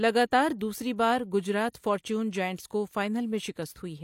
لگاتار دوسری بار گجرات فارچیون جائنٹس کو فائنل میں شکست ہوئی ہے۔